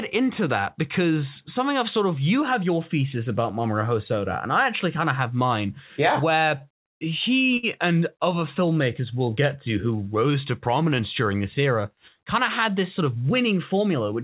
into that because something I've sort of you have your thesis about Mamoru Hosoda, and I actually kind of have mine. Yeah, where he and other filmmakers we'll get to who rose to prominence during this era kind of had this sort of winning formula, which